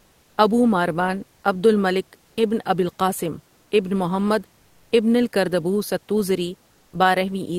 ابو ماروان عبد المالک ابن ابی القاسم ابن محمد ابن الکردبوس التوزری بارہ ویں